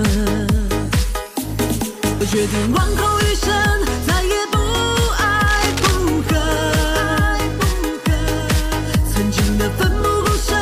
我决定往后余生再也不爱。